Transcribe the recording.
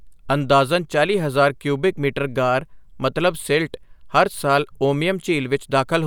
ਅੰਦਾਜ਼ਨ ਚਾਲ੍ਹੀ ਹਜ਼ਾਰ cubic metre ਗਾਰ ਮਤਲਬ ਸਿਲ੍ਟ ਹਰ ਸਾਲ ਉਮੀਅਮ ਝੀਲ ਵਿੱਚ ਦਾਖਲ